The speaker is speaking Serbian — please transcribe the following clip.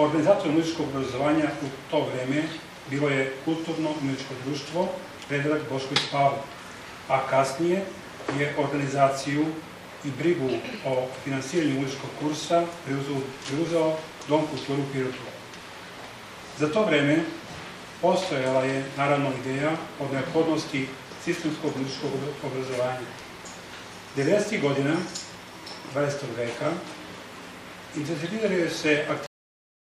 Organizator muzičkog obrazovanja u to vreme bilo je kulturno-muzičko društvo Predrag Bošković Pavla, a kasnije je organizaciju i brigu o finansiranju muzičkog kursa preuzeo, Dom kulturu Pirotu. Za to vreme postojala je, naravno, ideja o neophodnosti sistemskog muzičkog obrazovanja. 90. godina 20. veka intensiviraju se aktivnosti